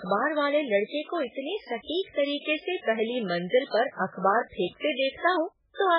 अखबार वाले लड़के को इतने सटीक तरीके से पहली मंजिल पर अखबार फेंकते देखता हूँ तो